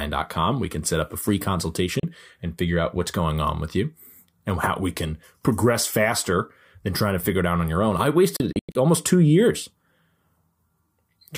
We can set up a free consultation and figure out what's going on with you and how we can progress faster than trying to figure it out on your own. I wasted almost two years